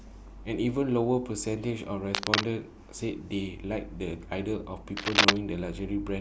an even lower percentage of respondents said they like the idea of people knowing the luxury brands